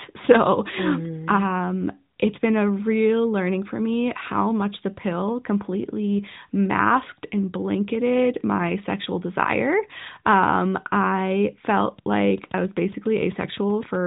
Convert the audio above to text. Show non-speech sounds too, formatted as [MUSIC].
[LAUGHS] So, mm. um, it's been a real learning for me how much the pill completely masked and blanketed my sexual desire. Um, I felt like I was basically asexual for